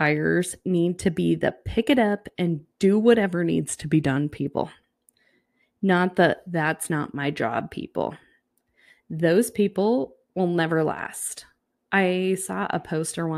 hires need to be the pick it up and do whatever needs to be done people. Not the that's not my job people. Those people will never last. I saw a poster